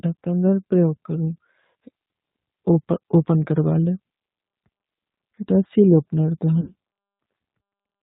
ଦକ୍କନର ପ୍ରଯୋଗ କରୂଂ। ଓପନ କର ବାଲେଂ। ହୈତା ସୀଲ ଉପନର କହନ।